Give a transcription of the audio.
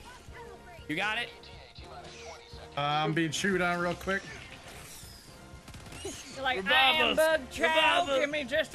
You got it? Uh, I'm being chewed on real quick. You're like, I am Bug Child, give me just